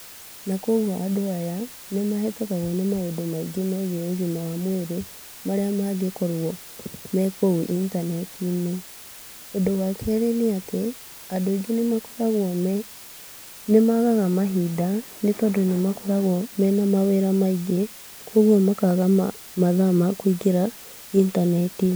Na kuogwo andũ aya, nĩ mahĩtũkagwo nĩ maũndũ maingĩ ũgima wa mwĩrĩ marĩa mangĩkorwo mekũu intanenti-inĩ. Ũndũ wakerĩ nĩ- atĩ, andũ aingĩ nĩ makoragwo me, nĩ magaga mahinda nĩ tondũ nĩ makorago mena mawĩra maingĩ, kogwo makaga mathaa ma kũingĩra intanenti-inĩ.